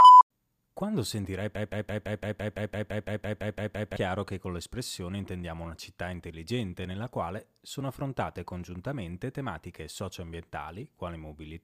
Quando sentirai chiaro che con l'espressione intendiamo una città intelligente nella quale sono affrontate congiuntamente tematiche socioambientali, quali mobilità,